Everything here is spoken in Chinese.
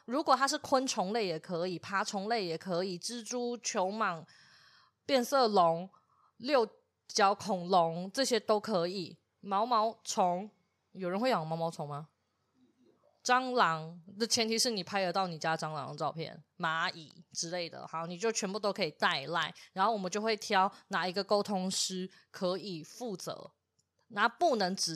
如果它是昆虫类也可以，爬虫类也可以，蜘蛛、球蟒、变色龙、六角恐龙这些都可以。毛毛虫，有人会养毛毛虫吗？蟑螂的前提是你拍得到你家蟑螂的照片，蚂蚁之类的，好，你就全部都可以带来，然后我们就会挑哪一个沟通师可以负责，那不能指